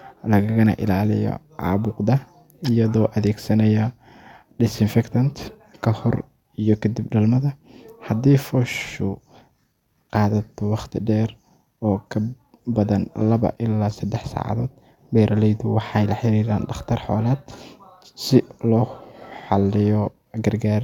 lagagana ilaaliyo cubuuqa iya adhegsanya Disinfectants kahor iyo kadib dalmada hadi fooshu qadato waqti dher o kabadan labo ila sadax sacadood beraleydu waxay laxariran Daqatar xoleed si loo xaliyo gargar